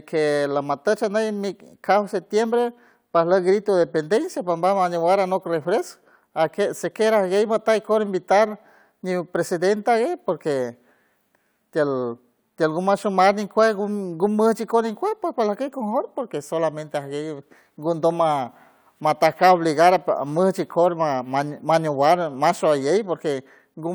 que lamatuch aney mi cabo septiembre pajleck grito dependencia pamban aniwar anok resfres ajke si quiera ajguey ajta invitar ñiw presidenta ajgue porque, tiel tiel umash umat ñi kuej ngumoch ikor nkuej pues pajlack key conforme porque este solamente ajguey ngundom ma matajka obligar much ikor ma- majñiw war mas showalley porque